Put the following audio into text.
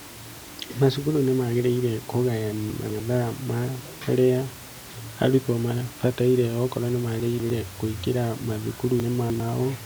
Macukuru nĩ magĩrĩire kũgayania mathaa ma ũrĩa arutwo mabataire okorwo nĩ magĩrĩire kuingĩra mathukuru-inĩ mao.